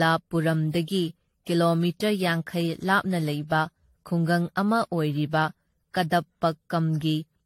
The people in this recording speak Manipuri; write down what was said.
ꯃꯃꯥꯜꯂꯄꯨꯔꯝꯗꯒꯤ ꯀꯤꯂꯣꯃꯤꯇꯔ ꯌꯥꯡꯈꯩ ꯂꯥꯞꯅ ꯂꯩꯕ ꯈꯨꯡꯒꯪ ꯑꯃ ꯑꯣꯏꯔꯤꯕ ꯀꯗꯞꯄꯛꯀꯝꯒꯤ